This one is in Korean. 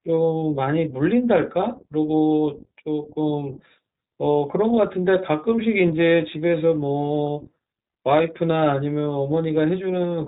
좀 많이 물린달까? 그리고 조금 어 그런 것 같은데 가끔씩 이제 집에서 뭐 와이프나 아니면 어머니가 해주는